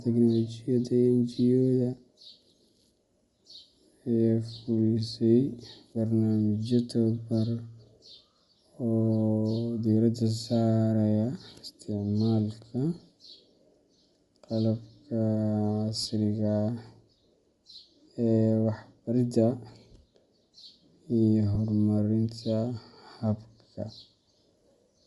tiknoolajiyadda, iyo NGO yada, ayaa fulisay barnaamijyo tababar ah oo diiradda saaraya isticmaalka qalabka casriga ah ee waxbaridda iyo horumarinta habka .